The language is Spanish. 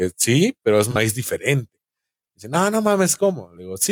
sí, pero es maíz diferente. Dice, no, no mames, ¿cómo? Le digo, sí,